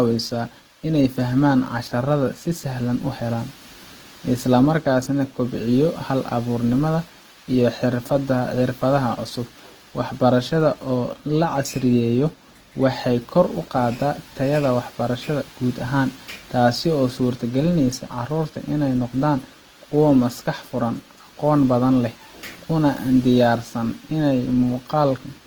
caawisaa inay fahamka casharrada si sahlan u helaan, isla markaana kobciso hal abuurnimada iyo xirfadaha cusub. Waxbarashada oo la casriyeeyo waxay kor u qaadaa tayada waxbarashada guud ahaan, taasoo u suuragelinaysa carruurta inay noqdaan kuwo maskax furan, aqoon badan leh, kuna diyaarsan inay